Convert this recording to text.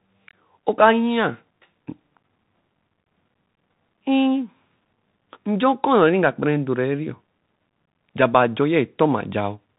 ɔka yia nja ɔkɔ ayɔni niga kpara edorɛ riɔ, ja ebe ajoye etoma